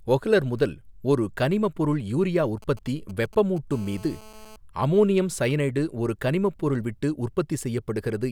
Wohler முதல் ஒரு கனிம பொருள் யூரியா உற்பத்தி வெப்பமூட்டும் மீது அம்மோனியம் சயனேட் ஒரு கனிம பொருள் விட்டு உற்பத்தி செய்யப்படுகிறது